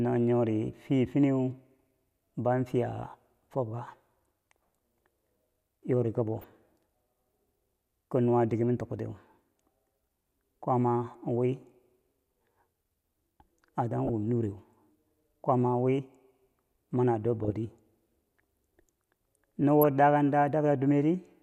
no nyori fini fineu ban fiya fobka yorikabo kom nuwa diker ma toktiye kwaama wii a tan wom nureu kwaama wii mana dobboti nowo daken daa dumeri,